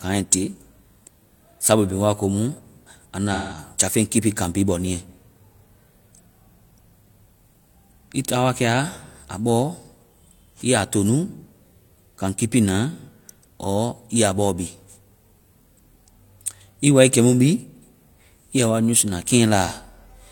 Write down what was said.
kanŋ te. Sabu bhii wa ko mu anda jafeŋ kipi kanŋ bi bɔ niiɛ. ii ta wakɛ, a bɔ ii ya to nu, kanŋ kipi na, ɔɔ ii ya bɔ bi. Ii wa ii kɛmu bi, ii ya wa usuna keŋla.